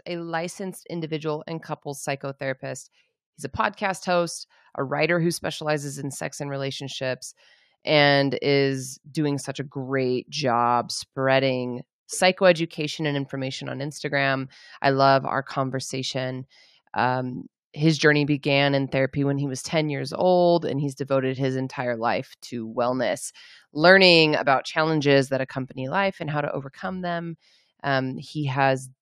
a licensed individual and couples psychotherapist. He's a podcast host, a writer who specializes in sex and relationships, and is doing such a great job spreading psychoeducation and information on Instagram. I love our conversation. Um, his journey began in therapy when he was 10 years old, and he's devoted his entire life to wellness, learning about challenges that accompany life and how to overcome them. Um, he has